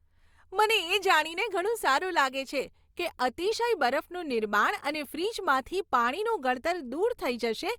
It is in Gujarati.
મને એ જાણીને ઘણું સારું લાગે છે કે અતિશય બરફનું નિર્માણ અને ફ્રિજમાંથી પાણીનું ગળતર દૂર થઈ જશે